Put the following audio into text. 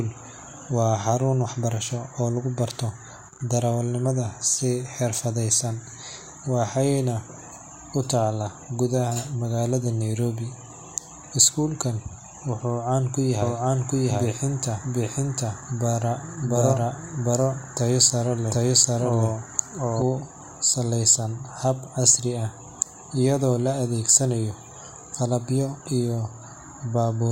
waa xarun waxbarasho oo lagu barto darawalnimada si xirfadaysan, waxayna ku taallaa gudaha magaalada Nairobi. Iskuulkan wuxuu caan ku yahay bixinta tababaro tayo sare leh oo ku saleysan hab casri ah, iyadoo la adeegsanayo qalabyo iyo baabuurro